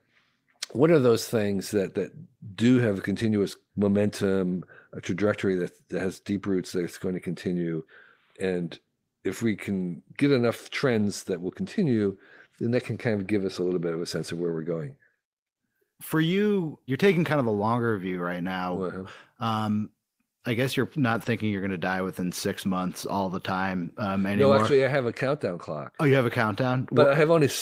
what are those things that that do have a continuous momentum, a trajectory that, that has deep roots that's going to continue, and if we can get enough trends that will continue, then that can kind of give us a little bit of a sense of where we're going. For you, you're taking kind of a longer view right now. Uh-huh. Um, I guess you're not thinking you're going to die within six months all the time um, anymore. No, actually, I have a countdown clock. Oh, you have a countdown, but what? I have only